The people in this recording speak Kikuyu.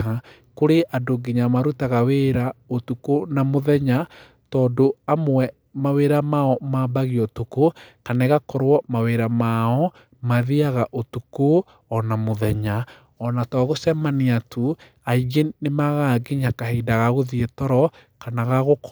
Kũrĩ andũ ngina marutaga wĩra ũtuko nginya na mũthenya, tondũ amwe mawĩra mao mambagia ũtukũ, kana amwe mawĩra mao, mathiaga ũtukũ, ona mũthenya. Ona togũcemaniatu, aingĩ nĩmagaga nginya kahinda gagũthiĩ toro, kana gagũkoma,